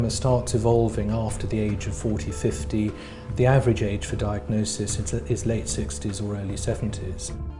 starts evolving after the age of 40, 50. The average age for diagnosis is late 60s or early 70s.